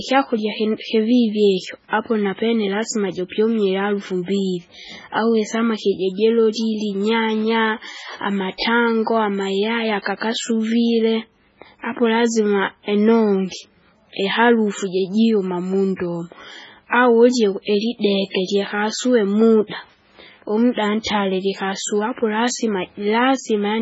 ikyakurya kin- kivivi ikyo, apo napene lasima jupyumile iarufu mbivi, au isamaki isamaki jijilolili nyanya, amatango, amayayi agagasuvile. Apo lazima enongi, iharufu jijiuma mundomo. au ulye ilideke lyakasuwi muda, umuda ntali likasuapu lasimaji lasima